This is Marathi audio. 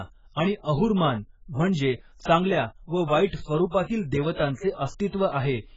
आणि अहुरमान म्हणजे चांगल्या व वाईट स्वरूपातील देवतांचे अस्तित्व आहे